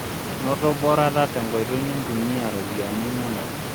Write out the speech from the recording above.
Noto borata tenkoitoi nintumia ropiyiani inonok